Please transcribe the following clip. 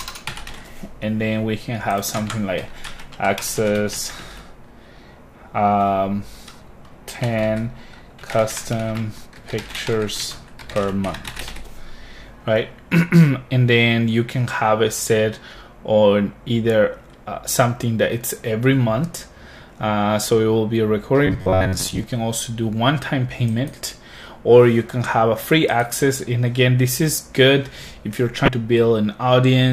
and then we can have something like access um, 10 custom pictures per month right and then you can have it set on either uh, something that it's every month uh, so it will be a recurring plans you can also do one-time payment or you can have a free access and again this is good if you're trying to build an audience